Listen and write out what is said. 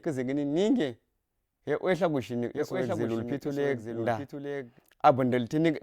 ka̱ ze ga̱ na̱k ninge yek wai tla gushzhin nik ɗa̱ so yek ze lulpi tuli yek nda abi nda̱lti nik